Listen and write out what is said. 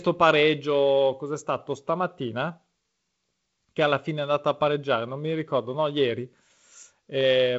sto pareggio, cos'è stato stamattina? Che alla fine è andato a pareggiare, non mi ricordo, no, ieri. E